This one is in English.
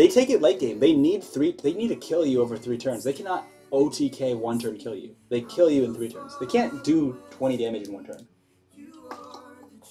they take it late game. They need three. They need to kill you over three turns. They cannot OTK one turn kill you. They kill you in three turns. They can't do 20 damage in one turn.